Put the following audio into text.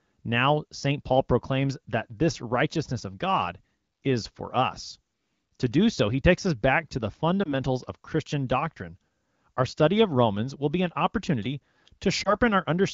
Now, St. Paul proclaims that this righteousness of God is for us. To do so, he takes us back to the fundamentals of Christian doctrine. Our study of Romans will be an opportunity to sharpen our